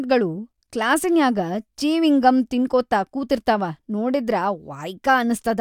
ಕ್ಲಾಸಿನ್ಯಾಗ chewing gum ತಿನ್ಕೋತ ಕುತಿರ್ತಾವ ನೋಡಿದ್ರ ವಯ್ಕ ಅನಸ್ತದ.